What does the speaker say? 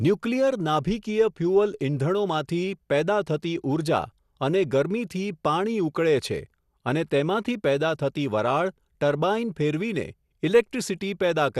nuclear નાભીકીય fuel ઇંધણો માંથી, પેદા થતી ઊર્જા, અને ગરમીથી પાણી ઉકળે છે, અને તેમાંથી પેદા થતી વરાળ, ટર્બાઈન ફેરવીને, ઇલેકટ્રીસીટી પેદા